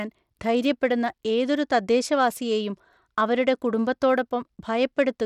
ധൈര്യപ്പെടുന്ന ഏതൊരു തദ്ദേശവാസിയെയും അവരുടെ കുടുംബത്തോടൊപ്പം ഭയപ്പെടുത്തുകയും